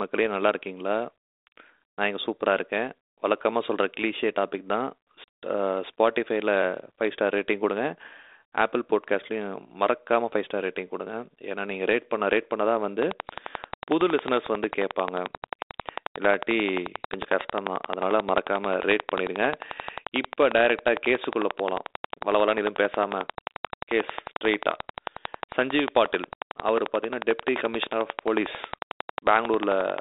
மக்களே நல்லா இருக்கீங்களா நான் இங்கே சூப்பராக இருக்கேன் வழக்கமாக சொல்கிற கிளீஷே டாபிக் தான் ஸ்பாட்டிஃபைல ஃபைவ் ஸ்டார் ரேட்டிங் கொடுங்க ஆப்பிள் போட்காஸ்ட்லேயும் மறக்காமல் ஃபைவ் ஸ்டார் ரேட்டிங் கொடுங்க ஏன்னா நீங்கள் ரேட் பண்ண ரேட் பண்ண தான் வந்து புது லிசனர்ஸ் வந்து கேட்பாங்க இல்லாட்டி கொஞ்சம் கஷ்டம்தான் அதனால் மறக்காமல் ரேட் பண்ணிடுங்க இப்போ டைரெக்டாக கேஸுக்குள்ளே போகலாம் வளவலான்னு எதுவும் பேசாமல் கேஸ் ஸ்ட்ரெயிட்டாக சஞ்சீவ் பாட்டில் அவர் பார்த்திங்கன்னா டெப்டி கமிஷனர் ஆஃப் போலீஸ் பெங்களூரில்